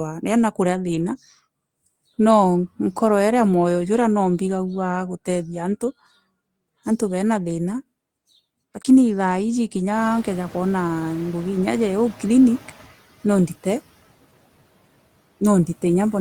nakûrea thiria no, nkoro iria mojo jûria no mbigagûa ûtethia antû, antû bena thina lakini thaisi ûa kkeja koona ngûgi ya ûjû kiinik no ndira